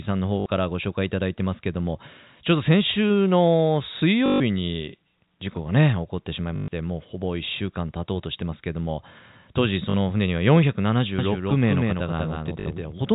その事故について少しね概要もケリーさんの方からご紹介いただいてますけども、ちょっと先週の水曜日に事故がね起こってしまいまてもうほぼ1週間経とうとしてますけども当時その船には476名の方が乗っててほと